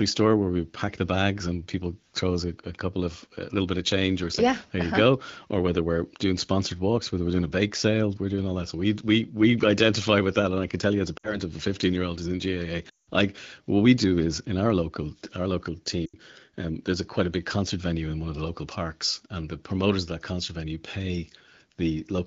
store where we pack the bags and people throw us a, a couple of a little bit of change or say, yeah, "There uh-huh. you go," or whether we're doing sponsored walks, whether we're doing a bake sale, we're doing all that. So we we we identify with that, and I can tell you as a parent of a fifteen year old who's in GAA, like what we do is in our local our local team, um, there's a quite a big concert venue in one of the local parks, and the promoters of that concert venue pay the local